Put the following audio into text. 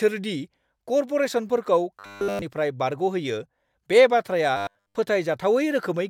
बिसोर दि करप'रेसनफोरखौ खाजोनानिफ्राय बारग'होयो बे बाथ्राया फोथायजाथावै रोखोमै